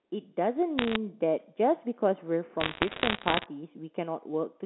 it doesn't mean that just because we're from different parties we cannot work